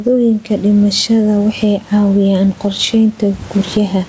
Shahaadooyinka dhimashada waxay caawiyaan qorsheynta guryaha.